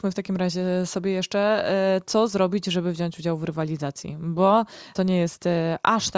w takim razie sobie jeszcze, e, co zrobić, żeby wziąć udział w rywalizacji, bo to nie jest e, aż